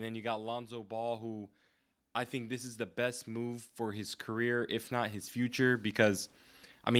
then you got Lonzo Ball, who I think this is the best move for his career, if not his future, because, I mean,